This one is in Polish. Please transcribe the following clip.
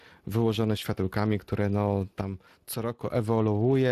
wyłożone światełkami, które no tam co roku ewoluuje